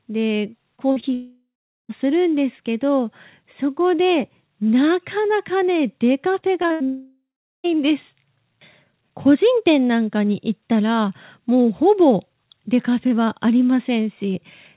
でコーヒするんですけどそこでなかなかねデカフェが見いんです。個人店なんかに行ったらもうほぼデカフェはありませんし